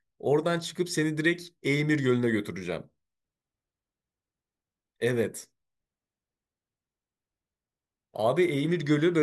Oradan çıkıp seni direkt Eymir Gölü'ne götüreceğim. Evet. Abi Eymir Gölü